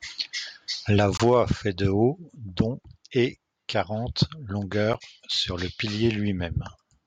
La voie fait de haut dont et quarante longueurs sur le pilier lui-même.